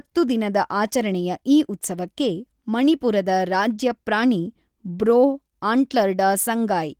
ಹತ್ತು ದಿನದ ಆಚರಣೆಯ ಈ ಉತ್ಸವಕ್ಕೆ ಮಣಿಪುರದ ರಾಜ್ಯ ಪ್ರಾಣಿ ಬ್ರೋ ಆಂಟ್ಲರ್ಡ ಸಂಗಾಯ್‌